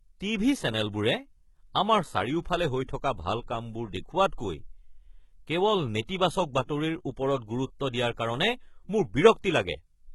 TV চেনেলবোৰে আমাৰ চাৰিওফালে হৈ থকা ভাল কামবোৰ দেখুওৱাতকৈ কেৱল নেতিবাচক বাতৰিৰ ওপৰত গুৰুত্ব দিয়াৰ কাৰণে মোৰ বিৰক্তি লাগে। (ব্যক্তি ২)